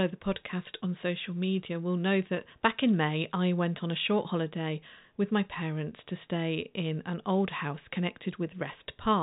the podcast on social media will know that back in May, I went on a short holiday with my parents to stay in an old house connected with Wrest